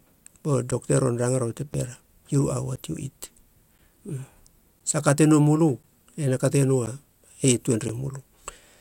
bo, dokta ron rangar bate pera, "you are what you eat", sahaka te nou mölö ena kate noua he tuenrei mölö